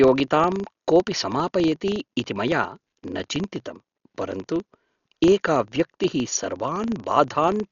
प्रतियोगितां कोपि समापयति इति मया न चिन्तितं, परन्तु एका व्यक्तिः सर्वान् बाधान्